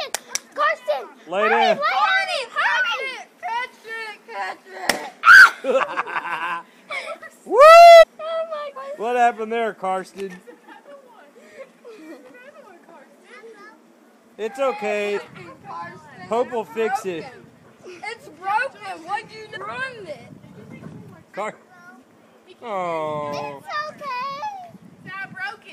Carson. Lay down. lay on it. Catch it. Catch it. What happened there, Karstyn? It's okay. broken, Hope will fix it. It's broken. What'd you do? ruined it. Car. Oh. It's okay. I broke